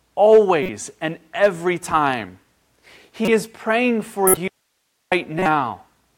always and every time. He is praying for you right now.